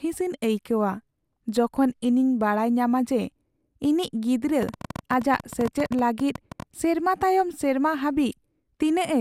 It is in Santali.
ᱤᱧ ᱟᱹᱭᱠᱟᱹᱣᱟ ᱡᱚᱠᱷᱚᱱ ᱤᱧᱤᱧ ᱵᱟᱰᱟᱭ ᱧᱟᱢᱟ ᱡᱮ ᱤᱧᱤᱡ ᱜᱤᱫᱽᱨᱟᱹ ᱟᱡᱟᱜ ᱥᱮᱪᱮᱫ ᱞᱟᱹᱜᱤᱫ ᱥᱮᱨᱢᱟ ᱛᱟᱭᱚᱢ ᱥᱮᱨᱢᱟ ᱦᱟᱹᱵᱤᱡ ᱛᱤᱱᱟᱹᱜ ᱮ